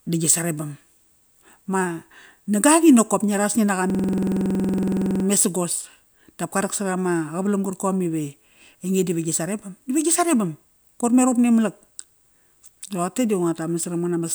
Di gi sarebam. Ma nagak nokop ngia ras ngi naqa mesagos, dap ka raksara ma qavalam qarkomive ainge divegi sarebam, dive gi sarebam! Koir me ruqup ni malak. Di roqote dive ngo taman saramngan ama